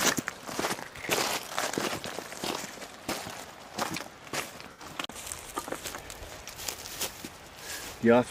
the Osprey